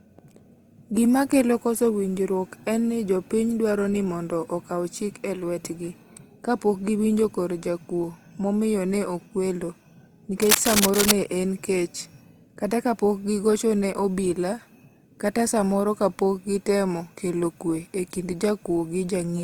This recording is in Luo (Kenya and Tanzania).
Gima koso kelo winjruok en ni jopiny dwaro ni mondo okaw chik elwetgi, kapok giwinjo kar jakuo momiyo ne okwelo. Nikech samoro ne en kech, kata kapok gigocho ne obila, kata samoro kapok gitemo kelo kwe ekind jakuo gi jang'iewo.